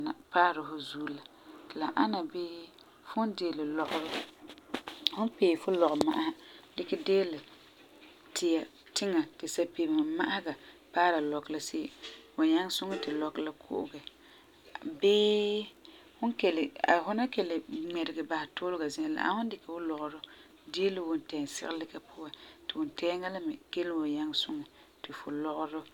na paara fu zuugo la ti la ana bii fum diilɛ lɔgerɔ, fum pee fu lɔgema'asa dikɛ diilɛ tia tiŋa ti sapebesum ma'ahaga paara lɔkɔ la se'em la, wan nyaŋɛ suŋɛ ti lɔkɔ la ku'ugɛ bii fum kelum fu nan kelum le ŋmɛregɛ basɛ tuulega zi'an la, la ani wuu fum n dikɛ fu lɔgerɔ diilɛ wuntɛɛsigelika puan ti wuntɛɛŋa la me kelum wan nyaŋɛ suŋɛ basɛ ti fu lɔgerɔ